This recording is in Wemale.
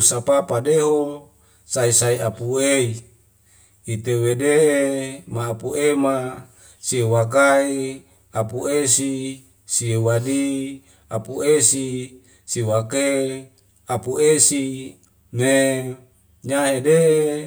nusa papa deho sai sai apu wei itewede'e mapu ema siwakai apu'esi siwadi apu'esi siwake apu'esi nye nyahede